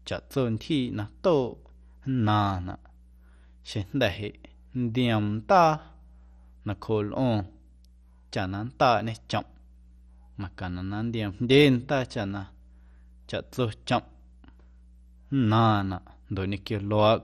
chaꞌtso ntyjiiꞌ na tooꞌ nnaaⁿnaꞌ xeⁿjnda̱ jeꞌ nntioom ndaa nacjoo lꞌo̱o̱ⁿ chaꞌ na nntaaꞌñe chomꞌ macaⁿnaꞌ na nntioom ndye ndaa chaꞌ na chaꞌtso chomꞌ nnaaⁿnaꞌ ñequio luaaꞌ